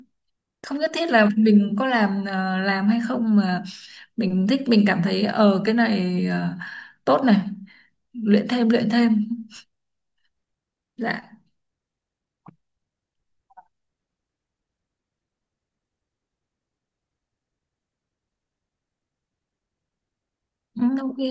không nhất thiết là mình có làm ờ, làm hay không mà mình thích mình cảm thấy ờ cái này ờ, tốt này luyện thêm luyện thêm dạ Ừ, ok